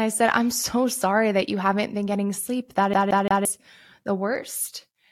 I said, I'm so sorry that you haven't been getting sleep. That is the worst.